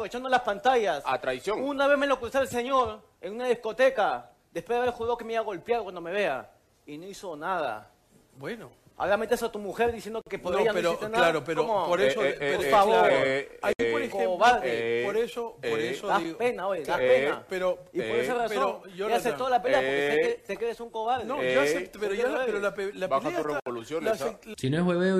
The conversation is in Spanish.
aprovechando las pantallas. A traición. Una vez me lo cruzó el señor en una discoteca, después de haber jurado que me iba a golpear cuando me vea, y no hizo nada. Bueno. Ahora eso a tu mujer diciendo que podría no, pero, Claro, pero por eso, por favor. ahí por ejemplo, por eso, por eso pena, oye, da eh, pena. Pero, y por esa eh, razón, yo haces toda la pelea porque eh, te que, sé que, un cobarde. No, yo acepto, pero, ya la, pero la, Baja tu revolución. Ah. Si no es hueveo